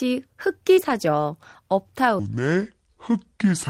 흑기사죠. 업타운의 흑기사.